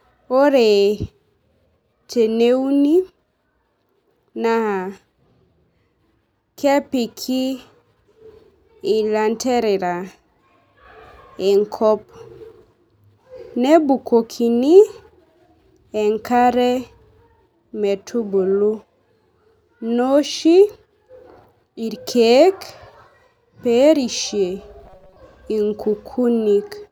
ore teneuni naa kepiki ilanterera enkop, nebukukini enkare pebulu , neoshi irkeek perishie inkukinik